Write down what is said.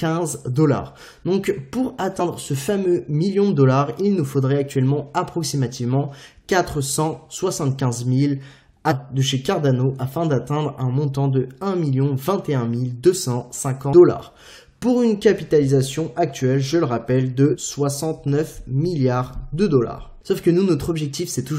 dollars. Donc pour atteindre ce fameux million de dollars, il nous faudrait actuellement approximativement 475 000 ADA de chez Cardano afin d'atteindre un montant de 1 21 250 dollars pour une capitalisation actuelle, je le rappelle, de 69 milliards de dollars. Sauf que nous, notre objectif, c'est toujours